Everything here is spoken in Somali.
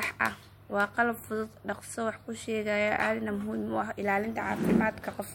sax ah. Waa qalab fudud, dhaqso wax ku sheegaya, aadna muhiim u ah ilaalinta caafimaadka qof